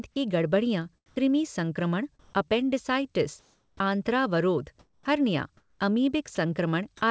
की गड़बड़ियाँ कृमि संक्रमण, एपेन्डिसाइटिस, आंत्रावरोध, हर्निया, अमीबिक संक्रमण,